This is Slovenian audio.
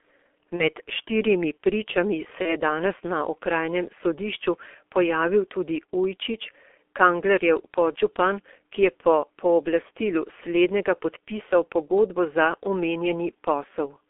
Med štirimi pričami se je danes na okrajnem sodišču pojavil tudi Ujčič, Kanglerjev podžupan, ki je po pooblastilu slednjega podpisal pogodbo za omenjeni posel.